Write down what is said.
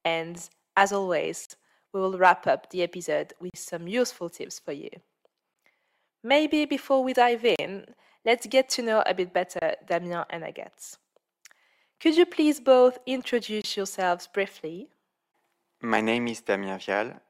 And as always, we will wrap up the episode with some useful tips for you. Maybe before we dive in, Let's get to know a bit better Damien and Agathe. Could you please both introduce yourselves briefly? My name is Damien Vial.